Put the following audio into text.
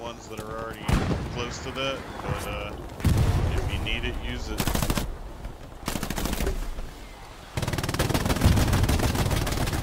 ones that are already close to that, but uh, if you need it, use it.